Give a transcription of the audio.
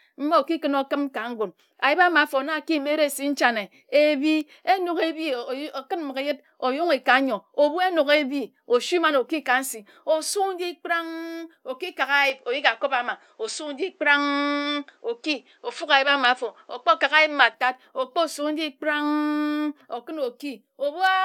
ma okikun okim ka ngun ayip ama afor na akiyim eresi nchane ebi enok ebi okun mbiki yid oyunghe ka nyor ebu enok ebi osui man okika nsi osu nji kprank. okikak ayip oyiki akob ama osu nji kprank oki ofuk ayip amafor okpo kak ayip matad okposu nji kprank okun oki ebu